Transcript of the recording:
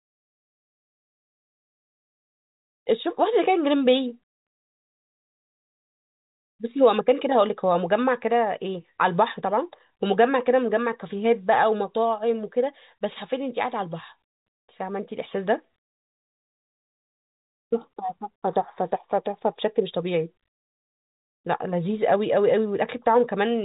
شوف واحد اللي كان جرين باي بصي هو مكان كده هقول لك هو مجمع كده ايه على البحر طبعا ومجمع كده مجمع كافيهات بقى ومطاعم وكده بس حرفيا انت قاعده على البحر انت فاهمه انت الاحساس ده تحفه تحفه تحفه تحفه تحفه بشكل مش طبيعي لا لذيذ قوي قوي قوي والاكل بتاعهم كمان